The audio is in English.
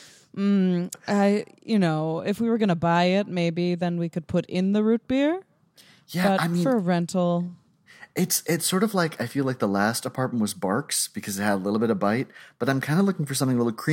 mm, I, you know, if we were gonna buy it, maybe then we could put in the root beer. Yeah, but I mean, for rental, it's it's sort of like I feel like the last apartment was Barq's because it had a little bit of bite, but I'm kind of looking for something a little